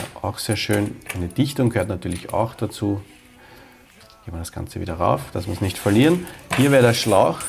auch sehr schön, eine Dichtung gehört natürlich auch dazu. Gehen wir das Ganze wieder rauf, dass wir es nicht verlieren. Hier wäre der Schlauch,